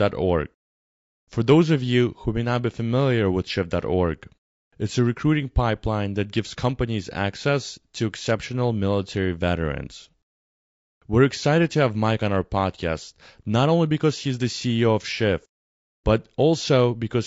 Shift.org. For those of you who may not be familiar with Shift.org, it's a recruiting pipeline that gives companies access to exceptional military veterans. We're excited to have Mike on our podcast, not only because he's the CEO of Shift, but also because